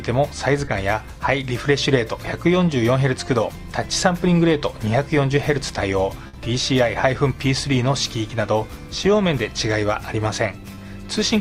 てもサイズ感やハイリフレッシュレート 144Hz 駆動タッチサンプリングレート 240Hz 対応 d c i p 3の式域など使用面で違いはありません通信